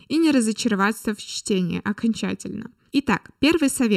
и не разочароваться в чтении окончательно. Итак, первый совет